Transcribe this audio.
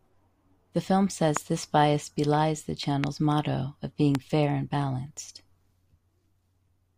The film says this bias belies the channel's motto of being "Fair and Balanced".